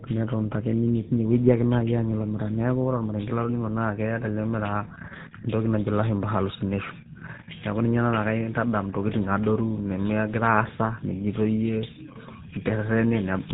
netonita ake ninye teine anya ilo miraa. neeku ore olmarenke latning'o naa keeta ele miraa entoki najo ilashumpa hallucination .neeku ninye ena nikintadamau intokiti adoru. nitonita